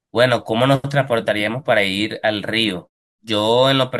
Bueno, ¿cómo nos transportaríamos para ir al río? Yo en lo